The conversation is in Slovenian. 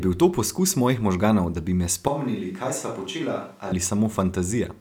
bil to poskus mojih možganov, da bi me spomnili, kaj sva počela, ali samo fantazija?